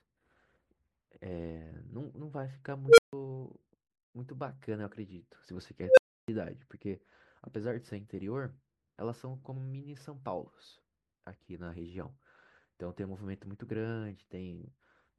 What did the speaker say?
Não, não vai ficar muito muito bacana, eu acredito, se você quer tranquilidade, porque apesar de ser interior, elas são como mini São Paulos aqui na região. Então tem um movimento muito grande, tem